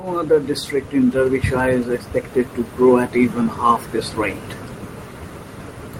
No other district in Derbyshire is expected to grow at even half this rate.